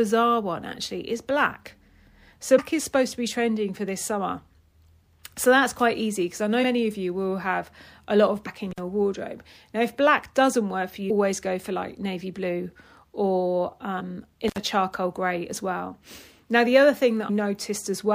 bizarre one actually, is black. So, black is supposed to be trending for this summer. So that's quite easy because I know many of you will have a lot of black in your wardrobe. Now, if black doesn't work for you, always go for like navy blue or um, in a charcoal grey as well. Now, the other thing that noticed as